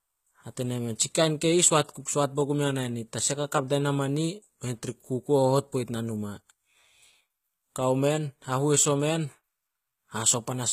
Hate nemen, "Tsi kain kai ih soat- soat bo gumea nit. Ta sek hakap dai na mani be nit ri kukuo hohot poit nah numa." Kao men, hahois omen, haso